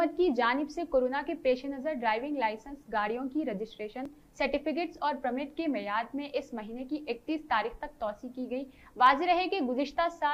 की जानब से कोरोना के पेश नज़र ड्राइविंग लाइसेंस गाड़ियों की रजिस्ट्रेशन सर्टिफिकेट्स और परमिट के मैयाद में इस महीने की 31 तारीख तक तोसी की गई वाज रहे कि गुजशत साल